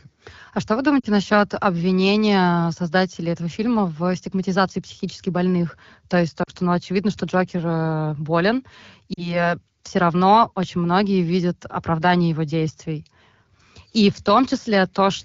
А что вы думаете насчет обвинения создателей этого фильма в стигматизации психически больных? То есть то, что, ну, очевидно, что Джокер э, болен, и все равно очень многие видят оправдание его действий. И в том числе то,